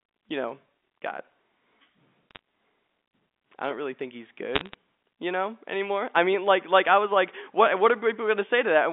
You know, God. I don't really think he's good, you know, anymore. I mean, like, like I was like, what, what are people going to say to that? And